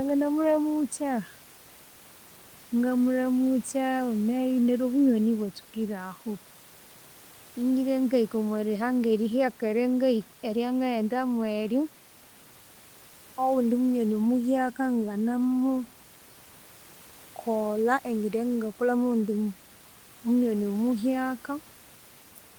ngangana muramukya ingamuramukya wuneyo neryo obunywani ibwatsukirahu. Ingibya ngakahika omwarihanga erihyaka eryangahi eryangaghendamu eryu owundi munyoni muhyaka ngangana mukolha engeri ya ngangakolha mwowundi munyoni omuhyaka.